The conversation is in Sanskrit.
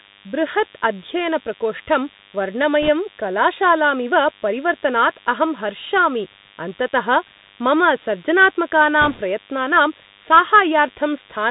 बृहत् अध्ययनप्रकोष्टं वर्णमयं कलाशालामिव परिवर्तनात् अहं हर्षामि अन्ततः मम सर्जनात्मकानां प्रयत्नानां साहाय्यार्थं स्थानं